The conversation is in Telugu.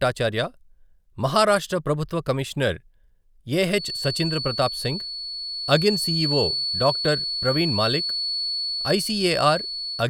భట్టాచార్య, మహారాష్ట్ర ప్రభుత్వ కమిషనర్ ఎహెచ్ సచీంద్ర ప్రతాప్ సింగ్, అగిన్ CEO doctor Praveen Malik, ICAR,